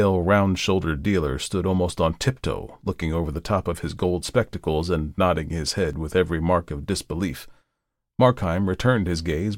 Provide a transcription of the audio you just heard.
round shouldered dealer stood almost on tiptoe, looking over the top of his gold spectacles and nodding his head with every mark of disbelief. Markheim returned his gaze